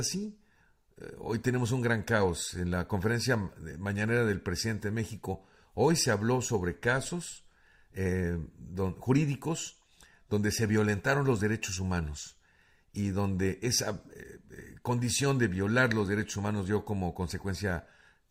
así, eh, hoy tenemos un gran caos. En la conferencia eh, mañanera del presidente de México, hoy se habló sobre casos eh, jurídicos donde se violentaron los derechos humanos y donde esa condición de violar los derechos humanos dio como consecuencia